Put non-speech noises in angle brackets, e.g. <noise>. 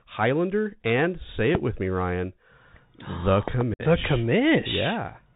Highlander, and say it with me, Ryan, The <gasps> Commish. The Commish? Yeah.